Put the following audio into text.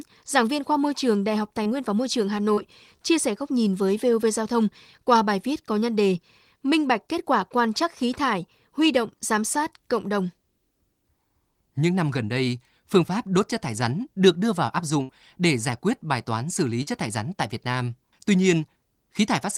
giảng viên khoa môi trường Đại học Tài nguyên và Môi trường Hà Nội, chia sẻ góc nhìn với VOV Giao thông qua bài viết có nhân đề Minh bạch kết quả quan trắc khí thải, huy động giám sát cộng đồng. Những năm gần đây, phương pháp đốt chất thải rắn được đưa vào áp dụng để giải quyết bài toán xử lý chất thải rắn tại Việt Nam. Tuy nhiên, Khí thải phát